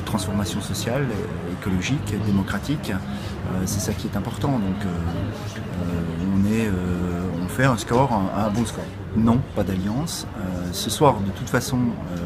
de transformation sociale, écologique, démocratique. C'est ça qui est important, donc on, fait un score, un bon score. Non, pas d'alliance. Euh, ce soir, de toute façon, euh,